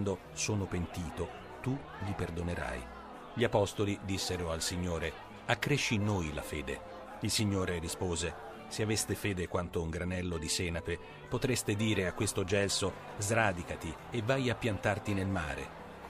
sono pentito, tu gli perdonerai. Gli apostoli dissero al Signore, accresci in noi la fede. Il Signore rispose, se aveste fede quanto un granello di senape, potreste dire a questo gelso, sradicati e vai a piantarti nel mare,